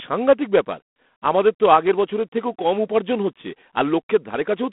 সাঙ্ঘাতিক ব্যাপার! আমাদের তো আগের বছরের থেকেও কম উপার্জন হচ্ছে, আর লক্ষ্যের ধারেকাছেও